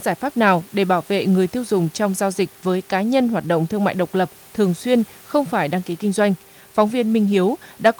giải pháp nào để bảo vệ người tiêu dùng trong giao dịch với cá nhân hoạt động thương mại độc lập, thường xuyên, không phải đăng ký kinh doanh. Phóng viên Minh Hiếu đã có